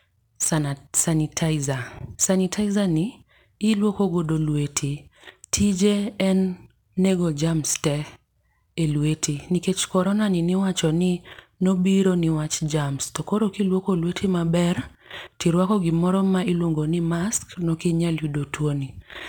sanitizer. Sanitizani iluoko godo lweti. Tije en nego germs te e lweti, nikech koronani niwacho ni nobiro niwach germs, to koro kilwoko lweti tirwako gimoro ma iluongo ni mask nokinyal yudo tuwoni.